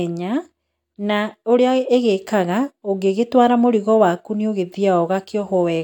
Kenya na ũrĩaĩgĩkaga ũngĩgĩtũma mũrigo waku nĩũthiaga ũgakĩoho wega